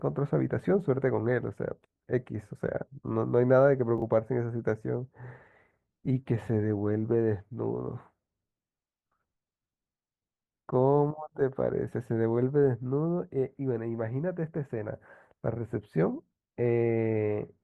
encontró su habitación, suerte con él, o sea, X, o sea, no, no hay nada de que preocuparse en esa situación, y que se devuelve desnudo. ¿Cómo te parece? Se devuelve desnudo eh, y bueno, imagínate esta escena. La recepción eh,